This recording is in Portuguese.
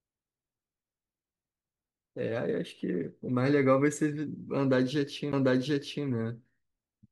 É, aí acho que o mais legal vai ser andar de jetinho, né?